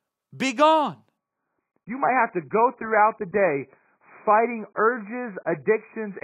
Be gone. You might have to go throughout the day fighting urges, addictions,